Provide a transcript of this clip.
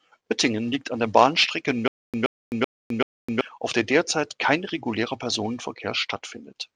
Oettingen liegt an der Bahnstrecke auf der derzeit kein regulärer Personenverkehr stattfindet.